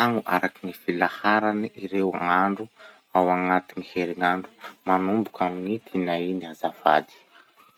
araky gny filaharany ireo andro ao ao agnaty ny herinandro, manomboky amy gny tinainy azafady.